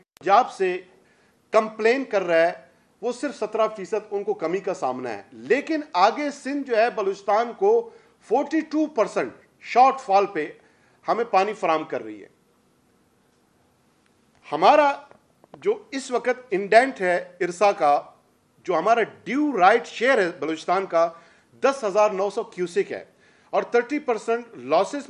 पंजाब से कंप्लेन कर रहा है वो सिर्फ सत्रह फीसद उनको कमी का सामना है लेकिन आगे सिंध जो है बलूचिस्तान को 42 परसेंट शॉर्टफॉल पे हमें पानी फराम कर रही है हमारा जो इस वक्त इंडेंट है इरसा का जो हमारा ड्यू राइट शेयर है बलूचिस्तान का दस हज़ार नौ सौ क्यूसिक है और 30 परसेंट लॉसेस